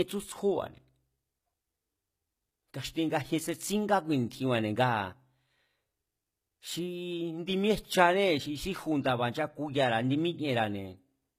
tsjú tsjúba̱ne̱, ngaxtien ngajien setsíngá kui ni̱tjinba̱ne̱ ngaa̱ xi indi míejchanée̱ xi síju nda̱ba̱ nchakuyara̱ ndi míkienra̱ne̱,